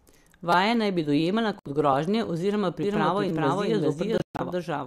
Vaje naj bi dojemala kot grožnje oziroma pripravo invazije zoper državo.